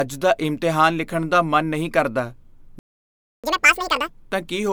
ਅੱਜ ਦਾ ਇਮਤਿਹਾਨ ਲਿਖਣ ਦਾ ਮਨ ਨਹੀਂ ਕਰਦਾ। ਜੇ ਮੈਂ ਪਾਸ ਨਹੀਂ ਕਰਦਾ ਤਾਂ ਕੀ